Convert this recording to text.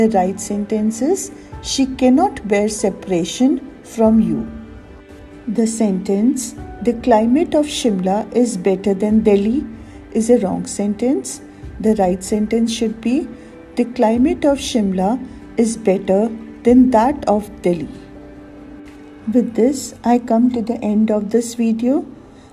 The right sentence is She cannot bear separation from you. The sentence The climate of Shimla is better than Delhi is a wrong sentence. The right sentence should be The climate of Shimla is better than that of Delhi. With this, I come to the end of this video.